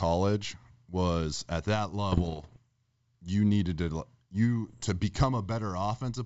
college was at that level, you needed to you to become a better offensive